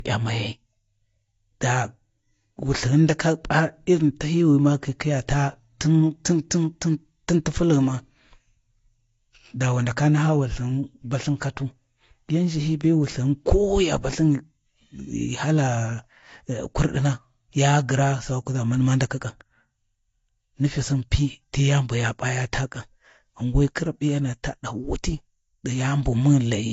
takya mayai, da Wulthighun ndaka p’a irin tahyi wi makhikhiya taa tintin, tintin tin tifulghuma, da wun ndaka naa wulthighum balthin katu, yan ʒhahiyi be ko wulthighum ya balthin ghi hala kurdina, ya gyiraa sai wa kuʒa mani ma ndaki kam, nifisin Pi ti yanu bu ya p’a ya taa kam, ghan we, khirap’iyan taɗahyi wuti ɗi yani bumun ghi layiya.